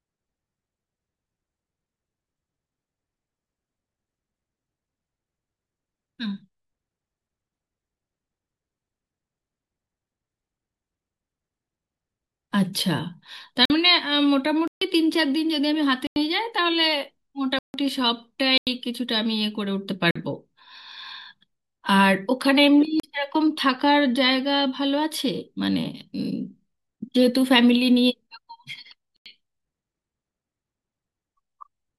আচ্ছা তার মানে আহ, মোটামুটি তিন চার দিন যদি আমি হাতে নিয়ে যাই তাহলে মোটামুটি সবটাই কিছুটা আমি ইয়ে করে উঠতে পারবো আর ওখানে এমনি সেরকম থাকার জায়গা ভালো আছে মানে উম, যেহেতু ফ্যামিলি নিয়ে এরকম-